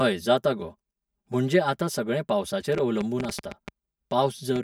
हय जाता गो. म्हणजे आतां सगळें पावसाचेर अवलंबून आसता. पावस जर